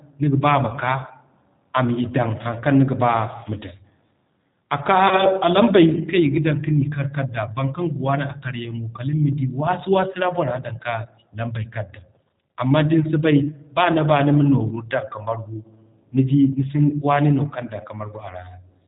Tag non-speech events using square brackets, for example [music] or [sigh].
niga ba ama ka, a m'i dan haŋ kaŋ niga ba ma dan. [unintelligible] a lambay kaŋ iga dan kani kar kar da baŋ kaŋ ga waani a kar yaŋo kala nima di waasu waasu ra bora dan k'a lambay kar da. Amma din si bay, ba ni ba nima nooru dan ka margu, nidi ni si waanu no kaŋ dan ka margu a ra.